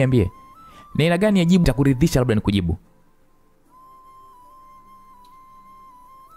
niambie ni aina gani ya jibu litakuridhisha labda nikujibu